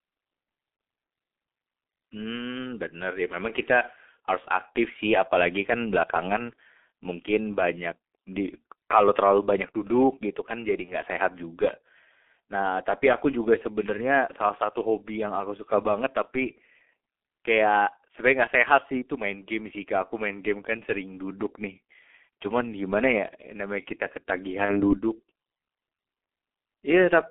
hmm, bener ya. Memang kita harus aktif sih, apalagi kan belakangan mungkin banyak di kalau terlalu banyak duduk gitu kan jadi nggak sehat juga. Nah, tapi aku juga sebenarnya salah satu hobi yang aku suka banget tapi kayak sebenarnya nggak sehat sih itu main game sih Kak. Aku main game kan sering duduk nih. Cuman gimana ya namanya kita ketagihan duduk. Iya, tapi